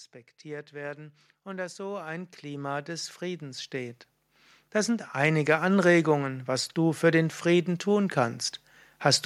respektiert werden und dass so ein Klima des Friedens steht. Das sind einige Anregungen, was du für den Frieden tun kannst. Hast